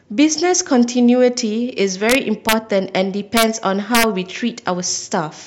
business continuity is very important and depends on how we treat our staff